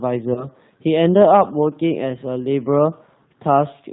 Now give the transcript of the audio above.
supervisor he ended up working as a labourer tasked